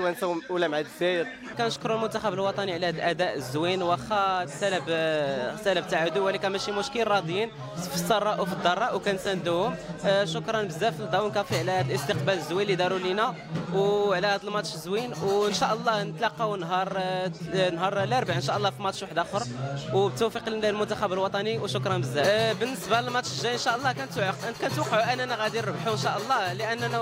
التوانسه ولا مع الجزائر كنشكر المنتخب الوطني على هذا الاداء الزوين واخا سلب آه، سلب تعادل ولكن ماشي مشكل راضيين في السراء وفي الضراء وكنساندوهم آه، شكرا بزاف لداون كافي على هذا الاستقبال الزوين اللي داروا لينا وعلى هذا الماتش الزوين وان شاء الله نتلاقاو نهار نهار الاربعاء ان شاء الله في ماتش واحد اخر وبالتوفيق للمنتخب الوطني وشكرا بزاف بالنسبه للماتش الجاي ان شاء الله كنتوقعوا اننا غادي نربحوا ان شاء الله لاننا